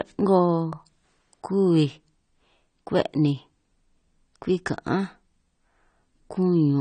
Kwe'ngo, kuhuij, kwe'ninj, kwi ka'anj, kuñun',